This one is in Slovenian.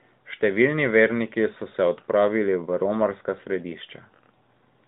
Številni verniki so se odpravili v romarska središča.